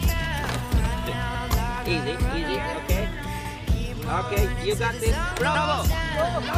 Easy, easy, okay. Okay, you got this. Bravo! bravo,